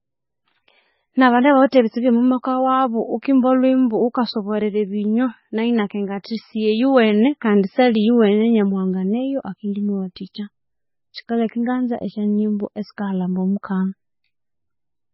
na abandu abawithe ebitsibu omwa maka wabu ghukimba olhwimbo ghukasoborera ebinywa nayu inakenga athi siyo iyuwene sakhi iyuwene kandi nyamuhanga anenayo akimuwathikya kikalheka inganza esya nyimbo esikahalhamba ya nyamuhanga.